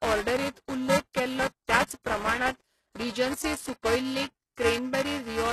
ऑर्डरींत उल्लेख केल्लो त्याच प्रमाणात रीजन्सी सुकयल्लीं क्रॅनबेरी रीऑर्डर